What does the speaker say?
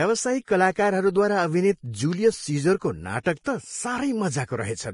व्यावसायिक कलाकारहरूद्वारा अभिनित जुलियस सिजरको नाटक त साह्रै मजाको रहेछ